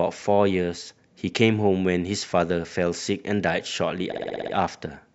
four years he came home when his father fell sick and died shortly after